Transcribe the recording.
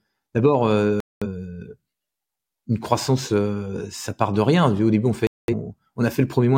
d'abord une croissance, euh, ça part de rien. Au début, on, fait, on, a fait le premier mois,